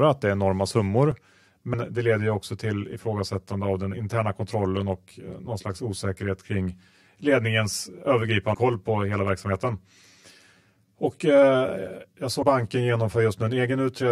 att det är enorma summor, men det leder ju också till ifrågasättande av den interna kontrollen och eh, någon slags osäkerhet kring ledningens övergripande koll på hela verksamheten. Och eh, jag såg banken genomför just nu en egen utredning